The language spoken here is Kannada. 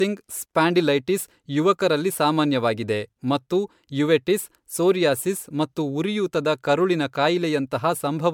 ಸ್ಪಾಂಡಿಲೈಟಿಸ್ ಯುವಕರಲ್ಲಿ ಸಾಮಾನ್ಯವಾಗಿದೆ ಮತ್ತು ಯುವೆಟಿಸ್, ಸೋರಿಯಾಸಿಸ್ ಮತ್ತು ಉರಿಯೂತದ ಕರುಳಿನ ಕಾಯಿಲೆಯಂತಹ ಸಂಭವನೀಯ